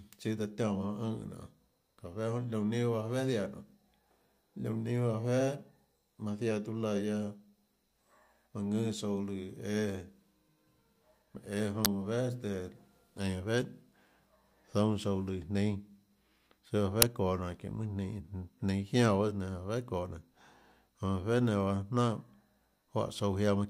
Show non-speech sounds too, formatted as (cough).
(noise) chíâ taãtiánã bahâ jonã ùnhã nionê café liónã neinâ bahâ café ziaã nionê liónã neinâ bah féà manã zaiã tiuâ laã guiaâ manã ðùnâ tsouã lùã õâ manã õâ junã féà este einã féà zoúnâ tsouã lùã jnínâ søâ báhã féà çoå nénå çínhå mønâ jninå jninå jiánã bahâ tsøã nenã café ðoå nenã jonã féà nenã jnánhà juáhã tsouã jiáâ manã çínã nénå manã